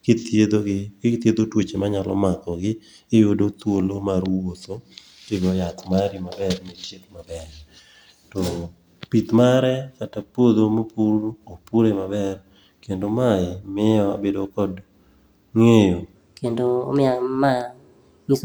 kithiedho gi, kithiedho tuoche manyalo makogi, iyudo thuolo mar wuotho kigo yath mari maber, to pith mare kata puodho mopur, opure maber kendo mae miyo abedo kod ng'eyo kendo omiyo ma ng'iso